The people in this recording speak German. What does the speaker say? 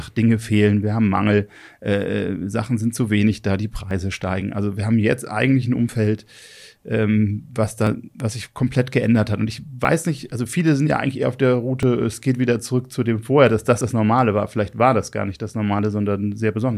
Dinge fehlen, wir haben Mangel, äh, äh, Sachen sind zu wenig da, die Preise steigen. Also wir haben jetzt eigentlich ein Umfeld, ähm, was da, was sich komplett geändert hat. Und ich weiß nicht, also viele sind ja eigentlich eher auf der Route, es geht wieder zurück zu dem vorher, dass das das Normale war. Vielleicht war das gar nicht das Normale, sondern sehr besonders.